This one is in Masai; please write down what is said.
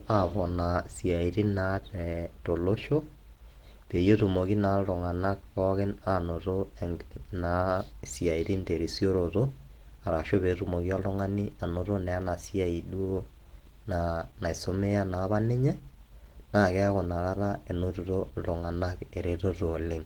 aponaa siatin naa te tolosho, peyie etumoki na ltunganak pookin anoto siatin terisioroto arashu oetumoki na oltungani ainoto na enasiai naisumia naapaninye nakeaku inakata inototo ltunganak eretoto oleng.